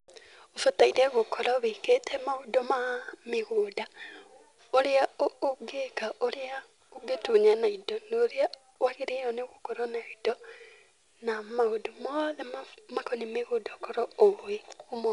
Ũbataire gũkorwo wĩkĩte maũndũ ma mĩgũnda, ũrĩa ũngĩka, ũrĩa ũngĩtunyana indo na ũrĩa wagĩrĩire nĩ gũkorwo na indo na maũndũ mothe makoniĩ mĩgũnda ũkorwo ũmoĩ.